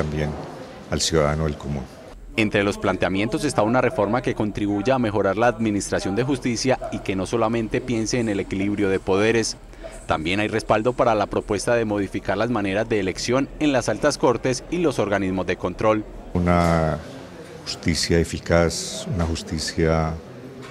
también al ciudadano del común. Entre los planteamientos está una reforma que contribuya a mejorar la administración de justicia y que no solamente piense en el equilibrio de poderes, también hay respaldo para la propuesta de modificar las maneras de elección en las altas cortes y los organismos de control. Una justicia eficaz, una justicia